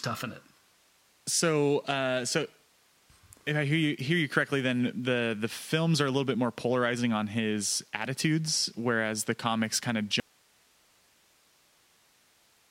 stuff in it. So uh, so if I hear you hear you correctly, then the the films are a little bit more polarizing on his attitudes, whereas the comics kind of jump hang